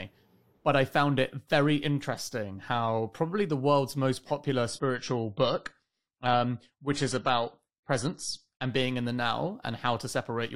but I found it very interesting how probably the world's most popular spiritual book, um, which is about presence and being in the now and how to separate